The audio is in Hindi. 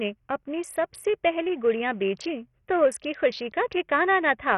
ने अपनी सबसे पहली गुड़ियाँ बेचीं तो उसकी खुशी का ठिकाना न था।